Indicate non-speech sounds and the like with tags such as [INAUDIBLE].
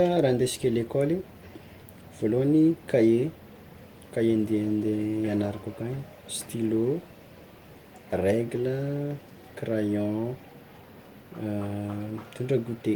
raha ndesiko a lekôly voalohany kahie kahie ande hiagnarako akagny, stylo, regla, crayon, [HESITATION] mitondra gote.